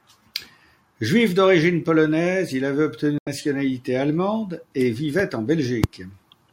Juif d'origine polonaise, il avait obtenu la nationalité allemande et vivait en Belgique.